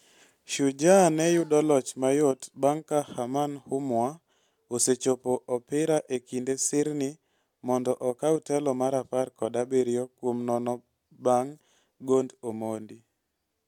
Shujaa neyudo loch mayot bang' ka Herman Humwa osechopo opira e kind sirni mondo okaw telo mar apar kod abiriyo kuom nono bang' gond Omondi.